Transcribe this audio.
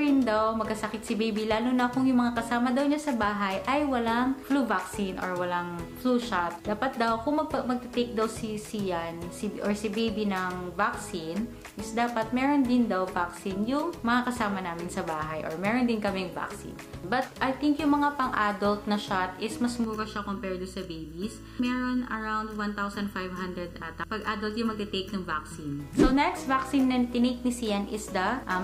rin daw magkasakit si baby lalo na kung yung mga kasama daw niya sa bahay ay walang flu vaccine or walang flu shot, dapat daw, kung mag magta-take daw si Sian si, or si baby ng vaccine, is dapat meron din daw vaccine yung mga kasama namin sa bahay or meron din kaming vaccine. But I think yung mga pang-adult na shot is mas mura siya compared sa babies. Meron around 1,500 ata pag adult yung magta-take ng vaccine. So next vaccine na tinake ni Sian is the um,